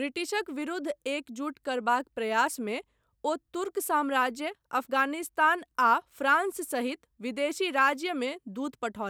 ब्रिटिशक विरुद्ध एकजुट करबाक प्रयासमे ओ तुर्क साम्राज्य, अफगानिस्तान आ फ्रांस सहित विदेशी राज्यमे दूत